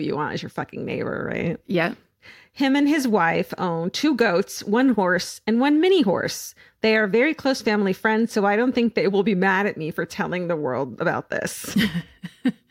you want as your fucking neighbor, right? Yeah. Him and his wife own two goats, one horse, and one mini horse. They are very close family friends, so I don't think they will be mad at me for telling the world about this.